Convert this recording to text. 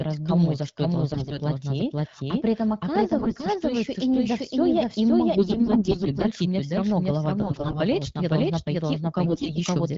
раз думать, кому за что я должна заплатить, а при этом оказывается, что еще и не за все я им могу заплатить, то есть дальше у меня все равно голова должна болеть, что я должна пойти у кого-то еще взять